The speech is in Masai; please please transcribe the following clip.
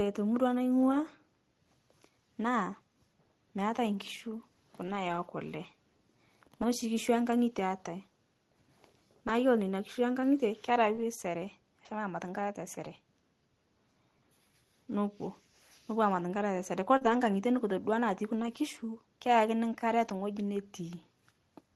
te murua naing'ua naa meitae nkishu kuna ekule noshi nkishu eenkang'ite eatae, naa yuolo neina nkishu enkang'ite kerewi sere meshomo aamat nkare te sere, nopo nopo aamat nkare te sere, kore te nkang'ite nukutodoa natii kuna nkishu keyekini nkare te ng'oji netii.